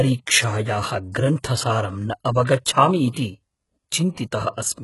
परीक्षायाः ग्रन्थसारं न अवगच्छामि इति चिन्तितः अस्मि।